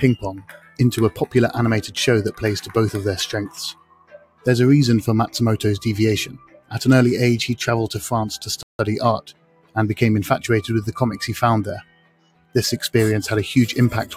Ping Pong, into a popular animated show that plays to both of their strengths. There's a reason for Matsumoto's deviation. At an early age, he travelled to France to study art and became infatuated with the comics he found there. This experience had a huge impact